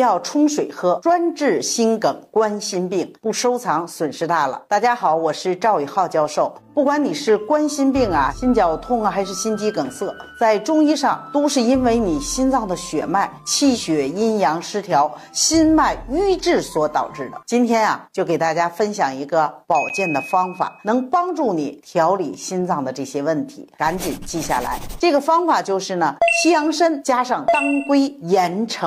药冲水喝，专治心梗、冠心病，不收藏损失大了。大家好，我是赵宇浩教授，不管你是冠心病啊、心绞痛啊，还是心肌梗塞，在中医上都是因为你心脏的血脉气血阴阳失调、心脉瘀滞所导致的。今天啊，就给大家分享一个保健的方法，能帮助你调理。心脏的这些问题，赶紧记下来。这个方法就是呢，西洋参加上当归研成